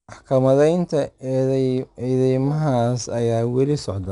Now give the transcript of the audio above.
Maxkamadeynta eedeymahaas ayaa wali socda.